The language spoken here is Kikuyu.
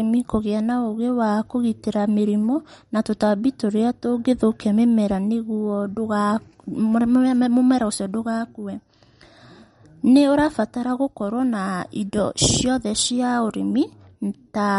ũrĩmi kũgĩa na ũgĩ wa kũgitĩra mĩrimũ na tũtambi tũrĩa tũngĩũkia mĩmera nĩguo mũmera ũcio ndũgakue. Nĩũrabatra gũkorwo na indo ciothe cia ũrĩmi ta